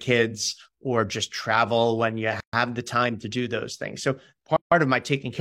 grandkids or just travel when you have the time to do those things. So part of my taking